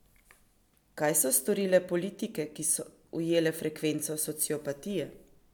Kaj so storile politike, ki so ujele frekvenco sociopatije?